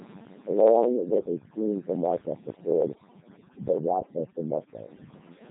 Along with a team from Rochester called the Rochester Mustangs.